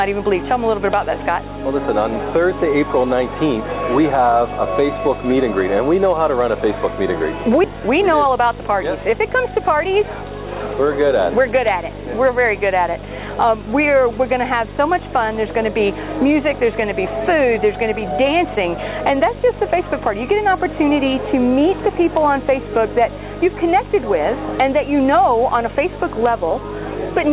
even believe. Tell them a little bit about that, Scott. Well, listen, on Thursday, April 19th, we have a Facebook meet and greet, and we know how to run a Facebook meet and greet. We We, we know do. all about the parties. Yep. If it comes to parties, we're good at it. We're good at it. Yeah. We're very good at it. Um, we're we're going to have so much fun. There's going to be music. There's going to be food. There's going to be dancing, and that's just the Facebook part. You get an opportunity to meet the people on Facebook that you've connected with and that you know on a Facebook level, but